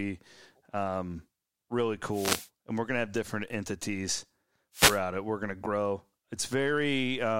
be um, really cool. And we're going to have different entities throughout it. We're going to grow. It's very,